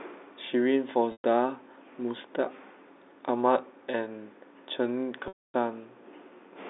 Shirin Fozdar Mustaq Ahmad and Chen Kezhan